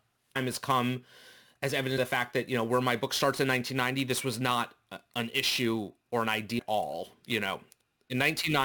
time has come, as evidenced the fact that you know where my book starts in 1990, this was not an issue or an idea all. You know, in 1990